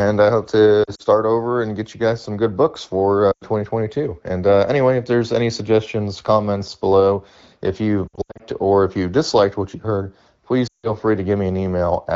I hope to start over and get you guys some good books for 2022. And uh, anyway, if there's any suggestions, comments below, if you liked or if you disliked what you heard, please free to give me an email